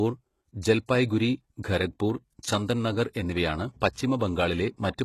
ജൽപായ്ഗുരി, ഖരഗ്പൂർ, ചന്ദൻനഗർ എന്നിവയാണ് പശ്ചിമ ബംഗാളിലെ മറ്റ്